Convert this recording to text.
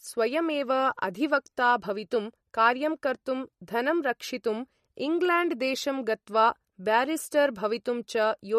स्वयमेव अधिवक्ता भवितुम्, कार्यं कर्तुं, धनं रक्षितुम्, इङ्ग्लेण्ड् देशं गत्वा ब्यारिस्टर् भवितुं च